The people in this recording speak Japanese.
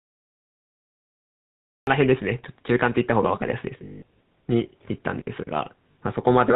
らへんですね。ちょっと中間って言った方が分かりやすいですに行ったんですが、まあ、そこまで